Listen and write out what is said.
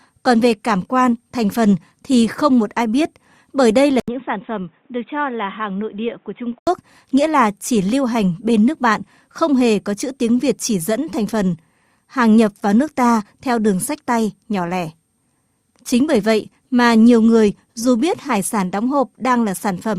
còn về cảm quan, thành phần thì không một ai biết, bởi đây là những sản phẩm được cho là hàng nội địa của Trung Quốc, nghĩa là chỉ lưu hành bên nước bạn, không hề có chữ tiếng Việt chỉ dẫn thành phần. Hàng nhập vào nước ta theo đường sách tay nhỏ lẻ. Chính bởi vậy mà nhiều người dù biết hải sản đóng hộp đang là sản phẩm